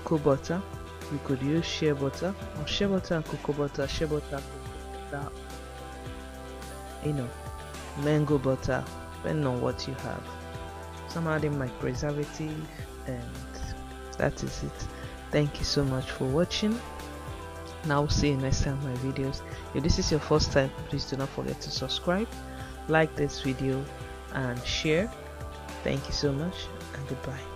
cocoa butter you could use shea butter or shea butter and cocoa butter shea butter cocoa butter you know mango butter depending on what you have I'm adding my preservative and that is it. Thank you so much for watching now see you next time my videos if this is your first time please do not forget to subscribe like this video and share thank you so much and goodbye